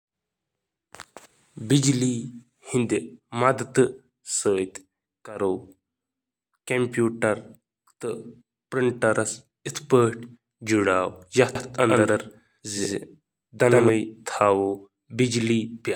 اکھ printer computers سۭتۍ کنیکٹْہ کرنْہ باپت، ہیکیو